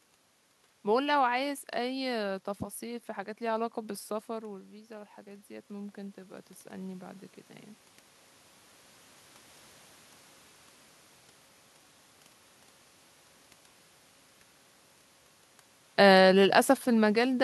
بقول لو عايز اي تفاصيل في حاجات ليها علاقة بالسفر والفيزا والحاجات ديت ممكن تبقى تسألني بعد كده يعني آه للأسف في المجال